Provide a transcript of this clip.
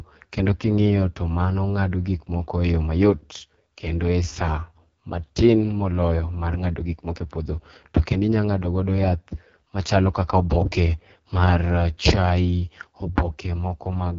Kendo ka ing'iyo to mano ng'ado gik moko eyo mayot, kendo e saa matin moloyo mar ng'ado gik moko e puodho. To kendo inyalo ng'ado godo yath machalo kaka oboke mar chae, oboke moko mag